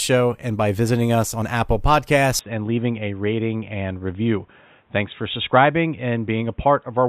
show and by visiting us on Apple Podcasts and leaving a rating and review. Thanks for subscribing and being a part of our